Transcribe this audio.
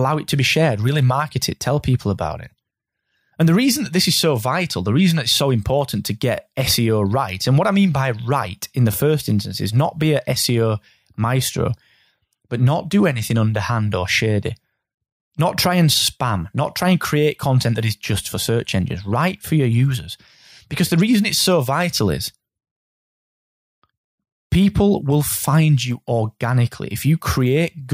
allow it to be shared, really market it, tell people about it. And the reason that this is so vital, the reason that it's so important to get SEO right, and what I mean by right in the first instance is not be a SEO maestro, but not do anything underhand or shady. Not try and spam, not try and create content that is just for search engines, right for your users. Because the reason it's so vital is People will find you organically. If you create